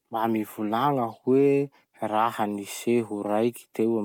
Mba mivolagna hoe raha-niseho raiky teo amy